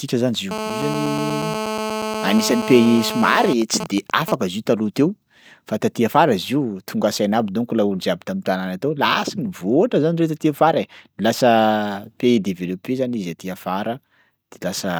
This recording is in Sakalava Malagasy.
zany zio. Io zany anisan'ny pays somary tsy de afaka zio taloha teo fa taty afara izy io tonga saina aby donko laolo jiaby tam'tanàna tao, lasa nivoatra zany ndreo taty afara e, lasa pays développé zany izy aty afara dia lasa